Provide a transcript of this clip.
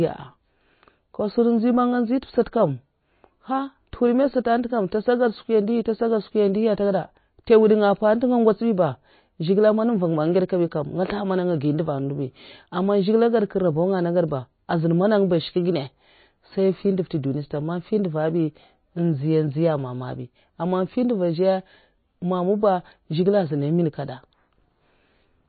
ndèiya ngasun anzyi man nga nziy ntèp sta nkam ha ntèhwud man stad kam ntèshagèd nskwi ndèh ntèshagèd ndèhi tègada ntènwid nga mpta nga ngw0tsbi zhigilè man nmva ba ngada nkè nslaha man nga ngèda ngè mba nka, nkè nslaha anga ngiy ndva ndo ba aman zhigil ngèdka rabonga nad gèdba azun man ngèngè ba shkèginnè sèi nfuyi ndèva ntè duniya sata man mfyi ndèva bi nziy mziya aman mfiy ndèva za a mèmè azuna minakèda